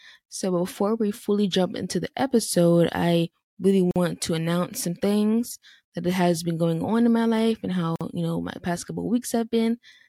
So before we fully jump into the episode, I really want to announce some things that has been going on in my life and how you know my past couple weeks have been